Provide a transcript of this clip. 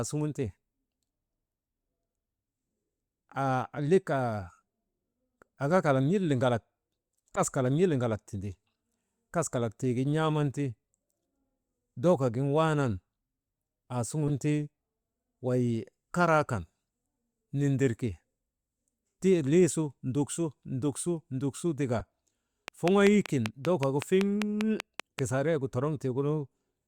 ŋaasuŋun tiŋ haa lik aŋak kalak n̰iliŋalak, kas kalak n̰iliŋalak tindi, kas kalak tiigu n̰aaman ti dooko gin waanan aasugun ti wey karaa kan nindirki ti liisu duksu, duk su, duk su, duk su, zika fiŋoy kin dookogu fiŋ kisaarayegu toroŋ, tiigunu